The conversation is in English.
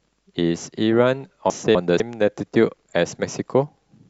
is Iran on the same latitude as Mexico